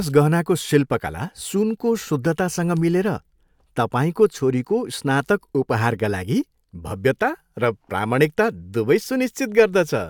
गहनाको शिल्पकला, सुनको शुद्धतासँग मिलेर, तपाईँको छोरीको स्नातक उपहारका लागि भव्यता र प्रामाणिकता दुवै सुनिश्चित गर्दछ।